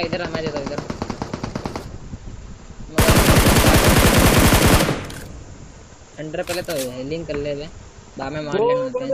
इधर मैं जाता इधर अंडर पहले तो हीलिंग कर ले बे बा में मार लेना